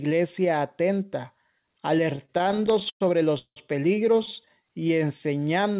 iglesia atenta, alertando sobre los peligros y enseñando